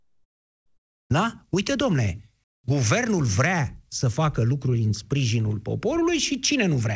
Da? Uite, domne, Guvernul vrea să facă lucruri în sprijinul poporului și cine nu vrea?